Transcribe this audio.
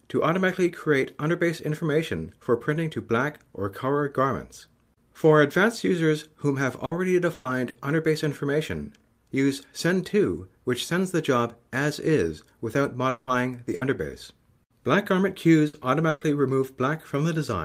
to automatically create underbase information for printing to black or color garments. For advanced users whom have already defined underbase information, use send to, which sends the job as is without modifying the underbase. Black garment queues automatically remove black from the design